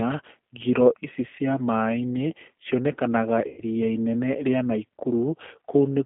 ngiro ici cia maaĩ-inĩ, cionekanaga iria inene rĩa Nakuru. Kũu